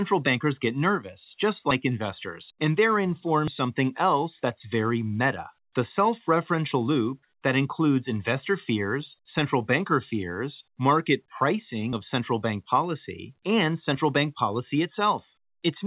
central bankers get nervous, just like investors, and therein forms something else that's very meta the self referential loop that includes investor fears, central banker fears, market pricing of central bank policy, and central bank policy itself. It's